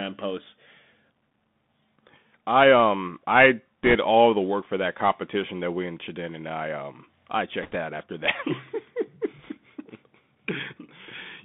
posts. I um I did all the work for that competition that we entered in, and I um I checked out after that.